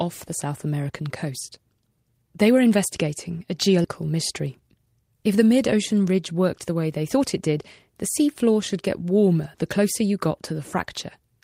off the South American coast. They were investigating a geological mystery. If the mid ocean ridge worked the way they thought it did, the seafloor should get warmer the closer you got to the fracture